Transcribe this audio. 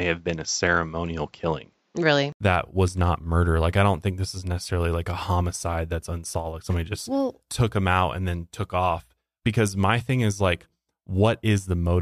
have been a ceremonial killing. Really? That was not murder. Like I don't think this is necessarily like a homicide that's unsolved. somebody just well, took him out and then took off. Because my thing is like, what is the motive